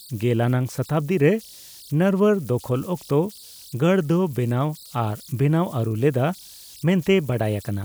ᱜᱮᱞ ᱟᱱᱟᱜ ᱥᱚᱛᱟᱵᱫᱤ ᱨᱮ ᱱᱟᱨᱣᱟᱨ ᱫᱚᱠᱷᱚᱞ ᱚᱠᱛᱚ ᱜᱟᱲ ᱫᱚ ᱵᱮᱱᱟᱣ ᱟᱨ ᱵᱮᱱᱟᱣ ᱟᱹᱨᱩ ᱞᱮᱫᱼᱟ ᱢᱮᱱᱛᱮ ᱵᱟᱰᱟᱭ ᱟᱠᱟᱱᱟ